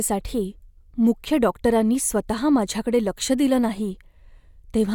समस्येसाठी मुख्य डॉक्टरांनी स्वतः माझ्याकडं लक्ष दिलं नाही तेव्हा